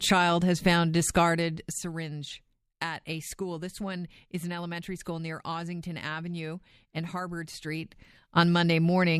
child has found discarded syringe at a school. This one is an elementary school near Ossington Avenue and Harbord Street on Monday morning.